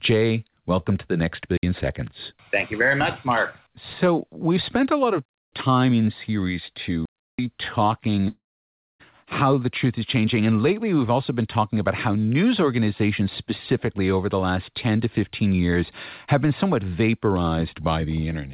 Jay, welcome to the next billion seconds. Thank you very much, Mark. So, we've spent a lot of time in series two really talking how the truth is changing. And lately, we've also been talking about how news organizations, specifically over the last 10 to 15 years, have been somewhat vaporized by the